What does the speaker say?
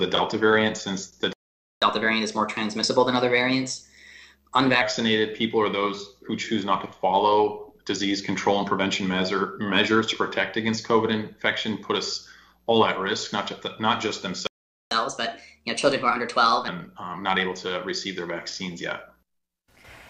the Delta variant, since the Delta variant is more transmissible than other variants. Unvaccinated people are those who choose not to follow disease control and prevention measure, measures to protect against COVID infection, put us all at risk, not just, not just themselves, but you know, children who are under 12 and um, not able to receive their vaccines yet.